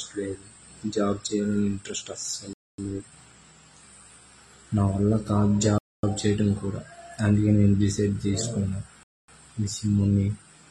లేదు జాబ్ చేయాలని ఇంట్రెస్ట్ అస్సలు లేదు నా వల్ల కాదు జాబ్ చేయడం కూడా అందుకే నేను డిసైడ్ చేసుకున్నాను మిస్ మమ్మీ